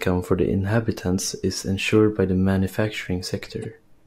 income for the inhabitants is ensured by the manufacturing sector.